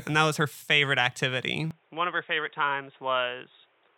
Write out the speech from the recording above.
and that was her favorite activity. One of her favorite times was